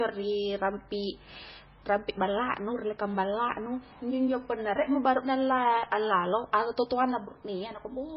ri rampi, rampi balla nu, ri lekang balla nu, injo njo punna nie mo barune la allalo atau to toanna buru nea na kua boo